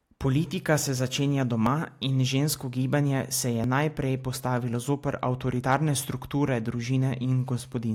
Politika se začenja doma in žensko gibanje se je najprej postavilo zoper avtoritarne strukture družine in gospodinjstva.